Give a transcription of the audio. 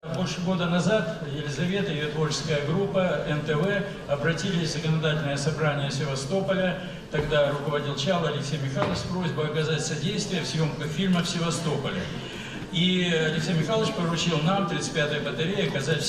Больше года назад Елизавета и ее творческая группа НТВ обратились в законодательное собрание Севастополя. Тогда руководил Чал Алексей Михайлович с просьбой оказать содействие в съемках фильма в Севастополе. И Алексей Михайлович поручил нам, 35-й батарее, оказать